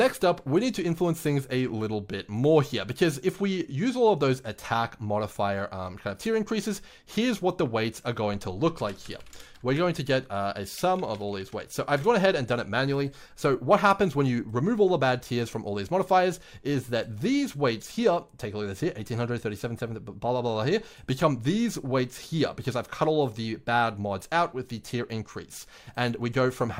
next up, we need to influence things a little bit more here, because if we use all of those attack modifier um, kind of tier increases, here's what the weights are going to look like here. We're going to get uh, a sum of all these weights. So I've gone ahead and done it manually. So what happens when you remove all the bad tiers from all these modifiers is that these weights here, take a look at this here, 1800, 7, blah, blah, blah, here, become these weights here, because I've cut all of the bad mods out with the tier increase. And we go from